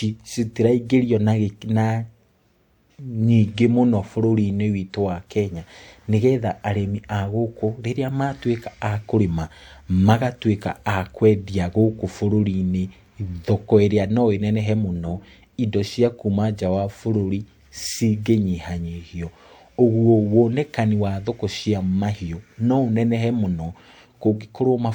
citiraingĩrio na nyingĩ mũno bũrũri-inĩ witũ wa Kenya. Nĩgetha arĩmi a gũkũ rĩrĩa matuĩka a kũrĩma, magatuĩka a kwendia gũkũ bũrũri-inĩ thoko ĩrĩa noĩnehe mũno. Indo cia kuuma nanja wa bũrũri, cingĩnyiha nyihio. Ũguo, wonekani wa thoko cia mahiũ, no ũnenehe mũno, kũngĩkorwo